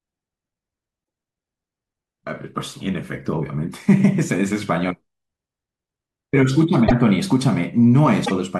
A ver, Pues sí, en efecto, obviamente. Es, es español. Pero escúchame, Anthony, escúchame, no es solo